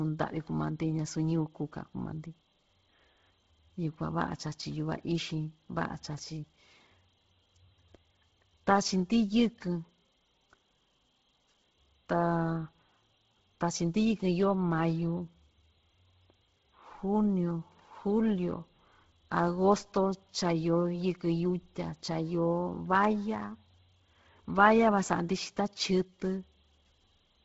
nda'vi kuu maa‑ndi ñasu ñɨvɨ kuka kuu maa‑ndi, yukuan va'a chachí yuva ixin va'a chachí tachi‑ndi yɨkɨn ta tachi‑ndi yɨkɨn yoo mayu, junio, julio, agosto cha yoo yɨkɨn yutya, cha yoo valla, valla van sa'a‑ndi xita chɨtɨ.